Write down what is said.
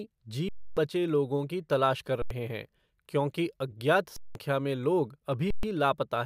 जीवित बचे लोगों की तलाश कर रहे हैं, क्योंकि अज्ञात संख्या में लोग अभी भी लापता